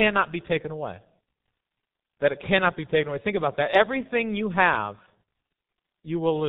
cannot be taken away. That it cannot be taken away. Think about that. Everything you have, you will